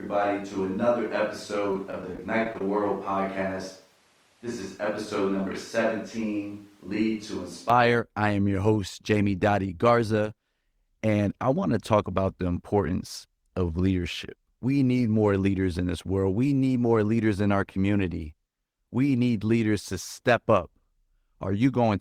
everybody, to another episode of the Ignite the World podcast. This is episode number 17 Lead to Inspire. I am your host, Jamie Dottie Garza, and I want to talk about the importance of leadership. We need more leaders in this world. We need more leaders in our community. We need leaders to step up. Are you going